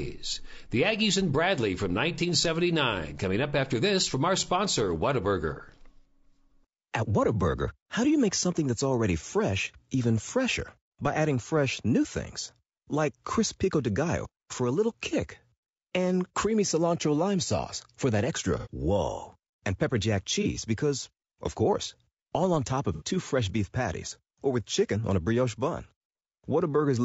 Hayes. The Aggies and Bradley from 1979 coming up after this from our sponsor, Whataburger. At Whataburger, how do you make something that's already fresh even fresher? By adding fresh new things, like crisp pico de gallo for a little kick, and creamy cilantro lime sauce for that extra whoa, and pepper jack cheese because, of course, all on top of two fresh beef patties or with chicken on a brioche bun. Whataburger's